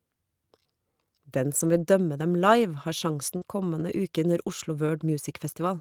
Den som vil dømme dem live, har sjansen kommende uke under Oslo World Music Festival.